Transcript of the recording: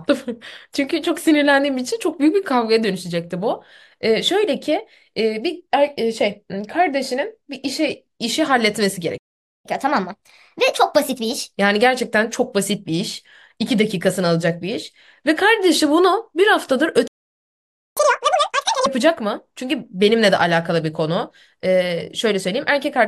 Çünkü çok sinirlendiğim için çok büyük bir kavgaya dönüşecekti bu. Ee, şöyle ki e, bir er- e, şey kardeşinin bir işe işi halletmesi gerekiyor tamam mı? Ve çok basit bir iş. Yani gerçekten çok basit bir iş. İki dakikasını alacak bir iş. Ve kardeşi bunu bir haftadır öteliyor ve bugün artık dedim ki hani yapacak mı? Çünkü benimle de alakalı bir konu. Ee, şöyle söyleyeyim erkek